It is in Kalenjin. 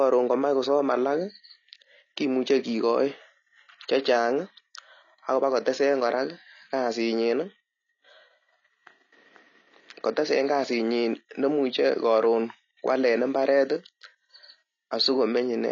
sikoron kamach kosom alak kimuche kigoi che chang ak kobakotesen kora kasinyin, nemuche koron koalen mbaret asikomeny